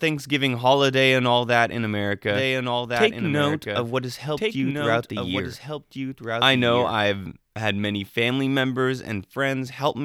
Thanksgiving holiday and all that in America, take note of what has helped you throughout the year. I know I've had many family members and friends help